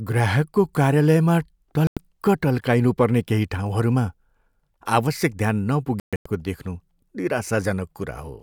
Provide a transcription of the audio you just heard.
ग्राहकको कार्यालयमा टलक्क टल्काइनुपर्ने केही ठाउँहरूमा आवश्यक ध्यान नपुगिरहेको देख्नु निराशाजनक कुरा हो।